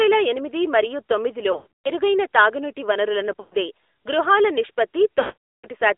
ఎనిమిది మరియు తొమ్మిదిలో మెరుగైన తాగునీటి వనరులను పొందే గృహాల నిష్పత్తి ఒకటి